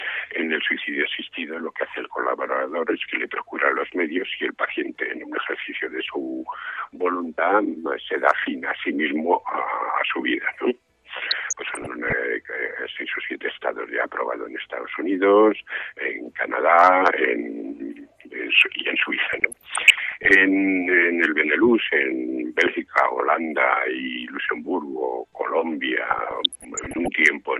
En el suicidio asistido lo que hace el colaborador es que le procura los medios y el paciente en un ejercicio de su voluntad se da fin a sí mismo a su vida, ¿no? pues eh, en seis o siete estados ya aprobado en Estados Unidos, en Canadá, y en Suiza, ¿no? En, el Benelux, en Bélgica, Holanda y Luxemburgo, Colombia, en un tiempo